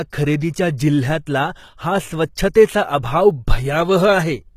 खरेदीच्या जिल्ह्यातला हा स्वच्छतेचा अभाव भयावह आहे.